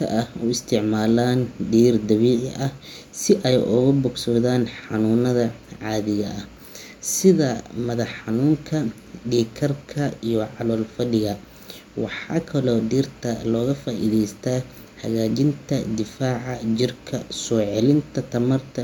ah u isticmaalaan dhir dabiici ah si ay uga bogsadaan xanuunada caadiga ah sida madax-xanuunka, dhiig-karka, iyo calool-fadhiga. Waxaa kaloo dhirta looga faa’iideystaa hagaajinta difaaca jirka, soo celinta tamarta,